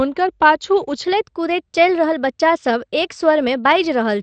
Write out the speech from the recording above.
हुनकर पाछू उछलैत कूदैत चलि रहल बच्चासभ एक स्वरमे बाजि रहल